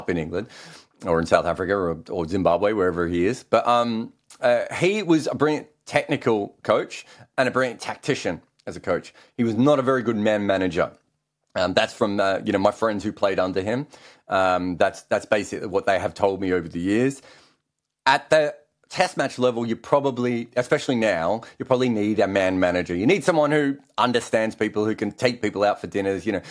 up in England or in South Africa or, or Zimbabwe, wherever he is. But um, uh, he was a brilliant technical coach and a brilliant tactician as a coach. He was not a very good man manager. Um, that's from uh, you know my friends who played under him. Um, that's that's basically what they have told me over the years. At the test match level, you probably, especially now, you probably need a man manager. You need someone who understands people, who can take people out for dinners. You know,